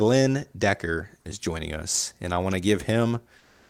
Glenn Decker, is joining us, and I want to give him